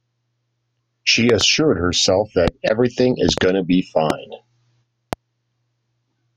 She assured herself that everything is gonna be fine.